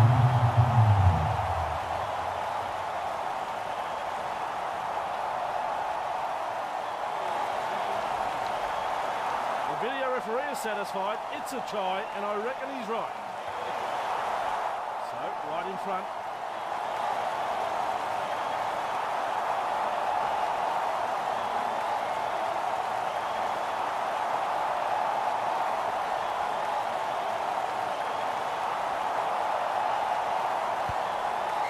The video referee is satisfied, it's a try, and I reckon he's right. So, right in front,